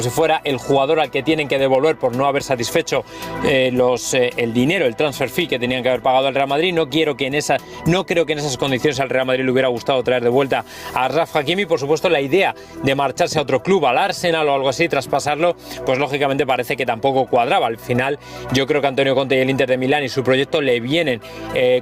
si fuera el jugador al que tienen que devolver por no haber satisfecho eh, los, eh, el dinero, el transfer fee que tenían que haber pagado al Real Madrid. No, quiero que en no creo que en esas condiciones al Real Madrid le hubiera gustado traer de vuelta a Rafa Hakimi. Por supuesto, la idea de marcharse a otro club, al Arsenal o algo así, traspasarlo, pues lógicamente parece que tampoco cuadraba. Al final, yo creo que Antonio Conte y el Inter de Milán y su proyecto le vienen eh,